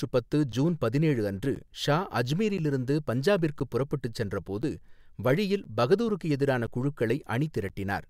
பத்து ஜூன் பதினேழு அன்று ஷா அஜ்மீரிலிருந்து பஞ்சாபிற்குப் புறப்பட்டுச் சென்றபோது, வழியில் பகதூருக்கு எதிரான குழுக்களை அணிதிரட்டினார்.